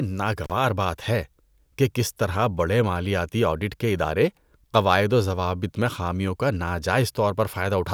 ناگوار بات ہے کہ کس طرح بڑے مالیاتی آڈٹ کے ادارے قواعد و ضوابط میں خامیوں کا ناجائز طور پر فائدہ اٹھاتے